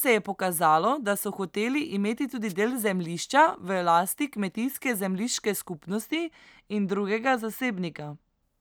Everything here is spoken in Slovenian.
se je pokazalo, da so hoteli imeti tudi del zemljišča v lasti Kmetijske zemljiške skupnosti in drugega zasebnika.